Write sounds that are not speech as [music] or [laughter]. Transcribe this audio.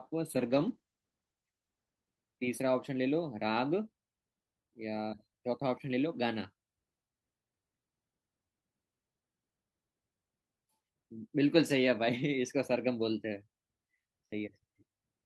आप सरगम तीसरा ऑप्शन ले लो राग या चौथा ऑप्शन ले लो गाना बिल्कुल सही है भाई [laughs] इसको सरगम बोलते हैं सही है